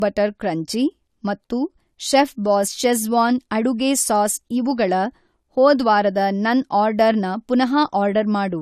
Butter crunchy ಮತ್ತು ಚೆಫ್‌ಬಾಸ್ schezwan ಅಡುಗೆ ಸಾಸ್ ಇವುಗಳ ಹೋದ್ವಾರದ ನನ್‌ ಆರ್ಡರ್‌ನ ಪುನಃ ಆರ್ಡರ್‌ ಮಾಡು.